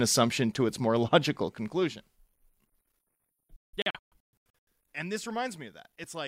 assumption to its more logical conclusion. Yeah. And this reminds me of that. It's